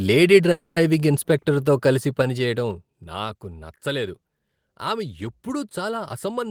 Lady driving ఇన్స్ట్రక్టరుతో కలిసి పనిచేయడం నాకు నచ్చలేదు. ఆమె ఎప్పుడూ చాలా అసంబంధంగా